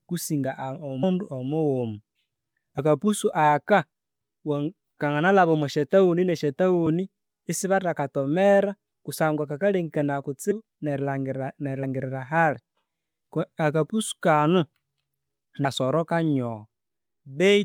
kusinga omundu mughuma. Akapusu aka, kangana lhaba omwa syatauni nesya tauni isibatha kathomera kusangwa kakalengekanaya kutsibu nerilhangira nerilhangirira hali. Iko akapusu kanu, ni kasoro kanyoho beitu